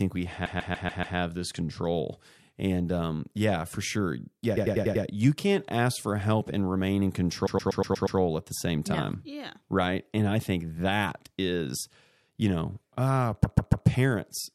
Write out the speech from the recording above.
think we have this control. And um, yeah, for sure. Yeah, you can't ask for help and remain in control at the same time. Yeah. Right. And I think that is, you know, ah, parents,